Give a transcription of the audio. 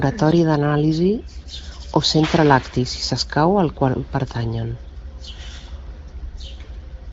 Laboratori d'anàlisis o centre lacti, si s'escau, al qual pertanyen.